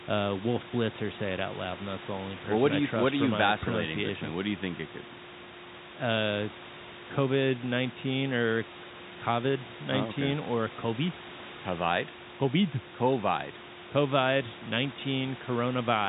uh, Wolf Blitzer say it out loud, and that's the only person well, what do you, I trust What are you vacillating between? What do you think it could be? Uh, COVID 19 or COVID 19 oh, okay. or COVID? COVID? COVID. COVID. COVID 19 coronavirus.